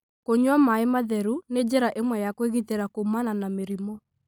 Kũnyua maĩ matheru nĩ njĩra ĩmwe ya kwĩgitĩra kuumana na mĩrimũ.